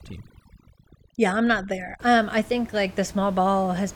team? yeah, I'm not there. Um, I think like the small ball has